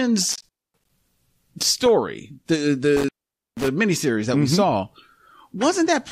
story, the, the, miniseries that mm-hmm. we saw, wasn't that